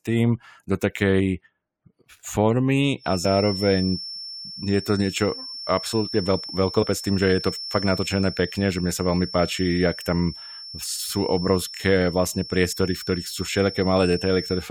predtým do takej formy a zároveň je to niečo absolútne veľ, veľkolepé s tým, že je to fakt natočené pekne, že mne sa veľmi páči, jak tam sú obrovské vlastne priestory, v ktorých sú všelijaké malé detaily, ktoré